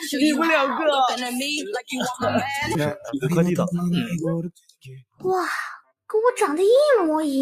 你们两个，你们还记得？哇，跟我长得一模一